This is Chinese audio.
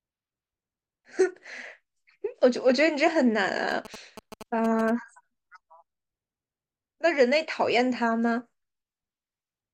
我觉我觉得你这很难啊。嗯，那人类讨厌它吗？